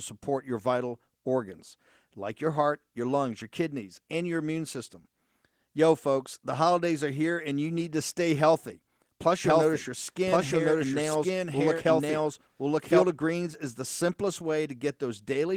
support your vital organs, like your heart, your lungs, your kidneys, and your immune system. Yo, folks, the holidays are here and you need to stay healthy. Plus, you'll notice your skin, hair, and nails will look healthier. Field of Greens is the simplest way to get those daily